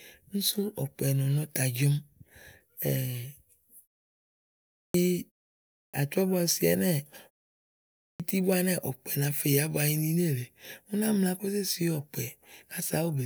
Úni sú ɔ̀kpɛ̀ nɔ̀nɔ tà jɔ̀ɔmi à tu ábua si ɛnɛ́ɛ̀, ítì búá ɛnɛ́ɛ̀, ɔ̀kpɛ̀bne fe yì ábua yi ni nélèe. ú ná mla kó zé si ɔ̀kpɛ̀ɛ̀, kása ówó bèe